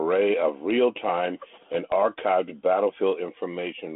array of real-time and archived battlefield information